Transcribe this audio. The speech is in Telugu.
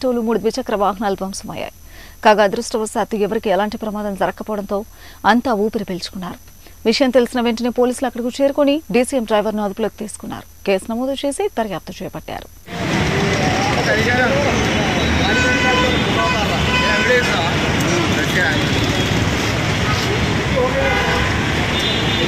ఆటోలు మూడు ద్విచక్ర వాహనాలు ధ్వంసమయ్యాయి కాగా అదృష్టవశాత్తు ఎవరికి ఎలాంటి ప్రమాదం జరగకపోవడంతో అంతా ఊపిరి పీల్చుకున్నారు విషయం తెలిసిన వెంటనే పోలీసులు అక్కడికి చేరుకుని డీసీఎం డ్రైవర్ను అదుపులోకి తీసుకున్నారు కేసు నమోదు చేసి దర్యాప్తు చేపట్టారు